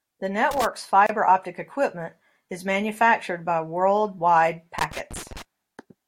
The network's fiber optic equipment is manufactured by World Wide Packets.